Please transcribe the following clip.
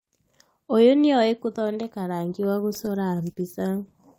ũyũ nĩoĩ gũthondeka rangi wa gũcora mbica